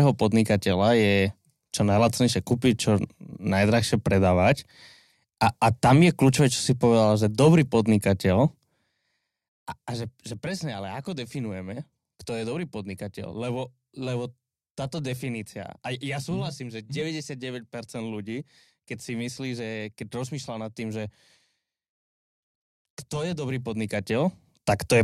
podnikateľa je čo najlacnejšie kúpiť, čo najdrahšie predávať. A, a tam je kľúčové, čo si povedal, že dobrý podnikateľ a, a že, že presne, ale ako definujeme, kto je dobrý podnikateľ? Lebo, lebo táto definícia, a ja mhm. súhlasím, že 99% ľudí keď si myslí, že keď rozmýšľa nad tým, že kto je dobrý podnikateľ, tak to je